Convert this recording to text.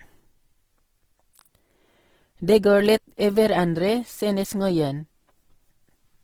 Det går litt i hverandre, synes Nguyen.